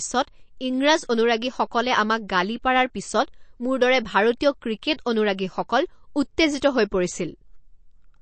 পিছত ইংৰাজ অনুৰাগীসকলে আমাক গালি পাৰাৰ পিছত মোৰ দৰে ভাৰতীয় ক্ৰিকেট অনুৰাগীসকল উত্তেজিত হৈ পৰিছিল।